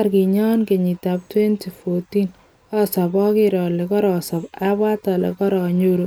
kinyoon kenyitab 2014,osop , oker ole korosop abwat ole koro nyoru